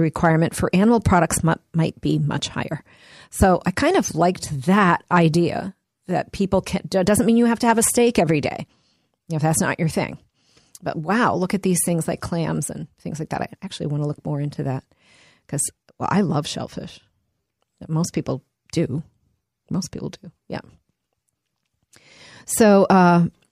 requirement for animal products m- might be much higher. So I kind of liked that idea that people can doesn't mean you have to have a steak every day if that's not your thing. But wow, look at these things like clams and things like that. I actually want to look more into that because well, I love shellfish. Most people do most people do. Yeah. So, uh,